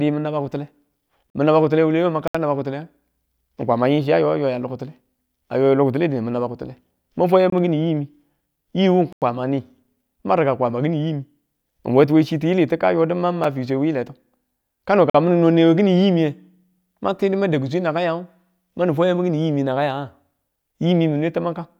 diu min naba ki̱tule, min naba ki̱tule, wule yo min naba ki̱tuleng kwama ying chiya yo ayo ya loki̱tule ayo ya loki̱tule dine mun naba ki̱tule mwan fwa yamu ki̱ni yiimi yiimi kwama a ni ma rika kwama kini yiimi n wetuwe chi tiyitu ka yodu mang ma fiswe wuyiletu kano ka min newe kini yiimiye man kedu ma dau kiswi nanka yangu manin fwa yamu kimi yiimi nanka yanga yiimi mi nwe twaman kan